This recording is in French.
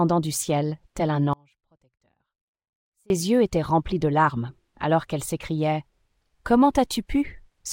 du ciel tel un Ses yeux étaient remplis de larmes, alors qu'elle s'écriait Comment as-tu pu Ce